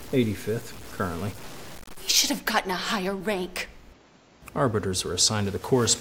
85th, currently. We should have gotten a higher rank. Arbiters are assigned to the corresponding